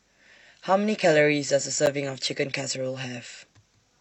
How Many Calories Does A Serving of Chicken Casserole Have